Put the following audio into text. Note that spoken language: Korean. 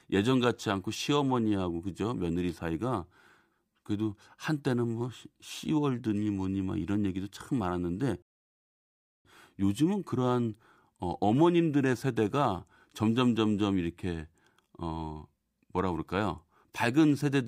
예전 같지 않고 시어머니하고 그죠 며느리 사이가 그래도 한때는 뭐 시월드니 뭐니 막 이런 얘기도 참 많았는데 요즘은 그러한 어, 어머님들의 세대가 점점 점점 이렇게 어 뭐라 그럴까요? 밝은 세대들이